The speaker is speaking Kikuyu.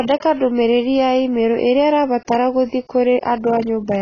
Thondeka ndũmĩrĩri ya i-mīrū ĩrĩa ĩrabatara gũthiĩ kũrĩ andũ a nyũmba